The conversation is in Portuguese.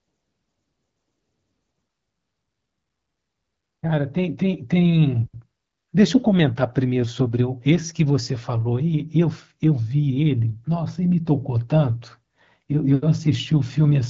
Cara, tem tem tem. Deixa eu comentar primeiro sobre o- esse que você falou. E eu eu vi ele. Nossa, e me tocou tanto. Eu, eu assisti o filme